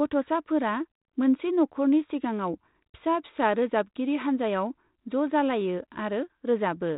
गथ'साफोरा मोनसे नखरनि सिगाङाव फिसा फिसा रोजाबगिरि हानजायाव ज' जालायो आरो रोजाबो।